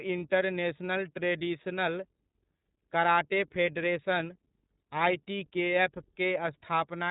international traditional karate federation, आइटीकेएफ'क स्थापना